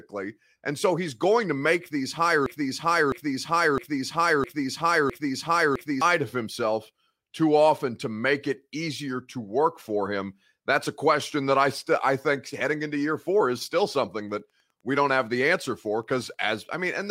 And so he's going to make these hires outside of himself too often to make it easier to work for him? That's a question that I st- I think heading into year four is still something that we don't have the answer for because as I mean, and